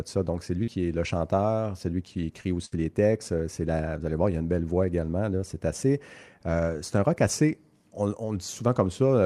ça. Donc, c'est lui qui est le chanteur, c'est lui qui écrit aussi les textes. Euh, c'est la, vous allez voir, il y a une belle voix également. Là. C'est assez. c'est un rock assez. On, le dit souvent comme ça,